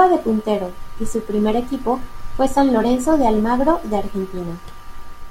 de puntero y su primer equipo fue San Lorenzo de Almagro de Argentina.